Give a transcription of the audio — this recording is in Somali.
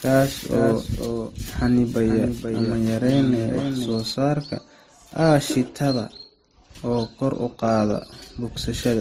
kaas oo xannibaya ama yareynaya wax soo saarka aashitada oo kor u qaada bogsashada.